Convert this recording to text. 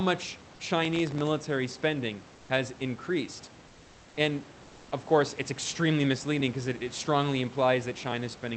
much Chinese military spending has increased. And of course, it's extremely misleading because it, it, strongly implies that China is spending